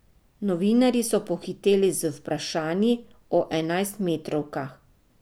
Novinarji so pohiteli z vprašanji o enajstmetrovkah.